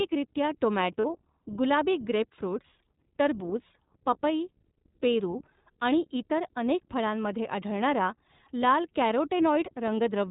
नैसर्गिकरित्या टोमॅटो गुलाबी ग्रेपफ्रुट्स टरबूज पपई पेरू आणि इतर अनेक फळांमध्ये आढळणारा लाल कॅरोटेनॉइड रंगद्रव्य